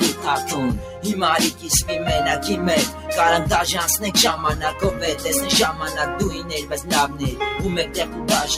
դու թարթում Հիմա արիկիսվի մենակի մեջ Կարան դաժե անցնեք ժամանակով է Տեսնեն ժամանակ դու իներ բայց լավն էր Ու մեկ տեղ ու բաժը